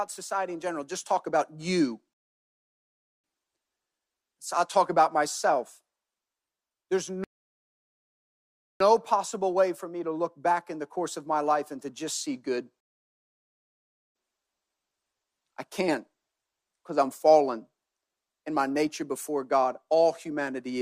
out society in general, just talk about you. So I talk about myself. There's no possible way for me to look back in the course of my life and to just see good. I can't because I'm fallen in my nature before God. All humanity